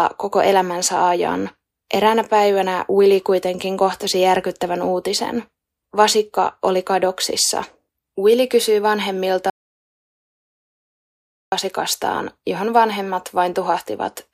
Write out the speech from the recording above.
koko elämänsä ajan. Eräänä päivänä Willi kuitenkin kohtasi järkyttävän uutisen. Vasikka oli kadoksissa. Willi kysyi vanhemmiltaan, vasikastaan, johon vanhemmat vain tuhahtivat,